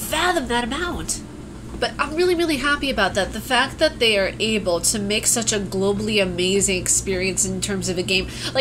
fathom that amount. But I'm really, really happy about that. The fact that they are able to make such a globally amazing experience in terms of a game.